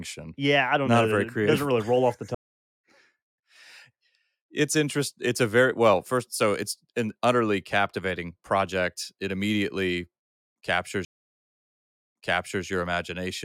Yeah, I don't Not know. very creative. It doesn't really roll off the tongue. it's interest it's a very well, first so it's an utterly captivating project. It immediately captures your imagination.